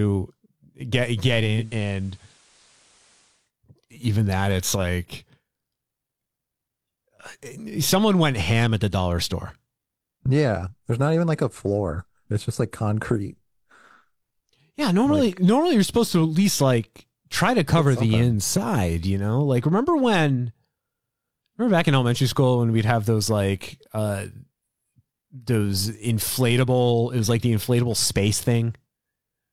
to get get in and even that, it's like someone went ham at the dollar store. Yeah, there's not even like a floor. It's just like concrete. Yeah, normally like, normally you're supposed to at least like try to cover the inside, you know? Like remember when remember back in elementary school when we'd have those like uh those inflatable it was like the inflatable space thing